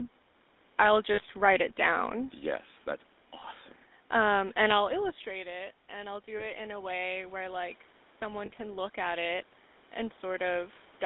I'll just write it down. Yes, that's awesome. Um, and I'll illustrate it and I'll do it in a way where like someone can look at it and sort of